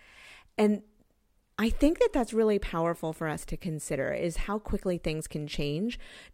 And I think that that's really powerful for us to consider is how quickly things can change,